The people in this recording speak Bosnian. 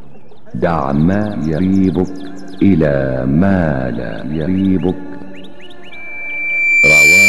دع ما يريبك الى ما لا يريبك رواه